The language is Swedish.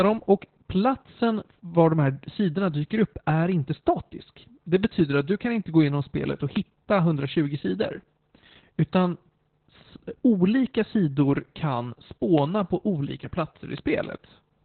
dem och platsen var de här sidorna dyker upp är inte statisk det betyder att du kan inte gå igenom spelet och hitta 120 sidor. Utan olika sidor kan spåna på olika platser i spelet.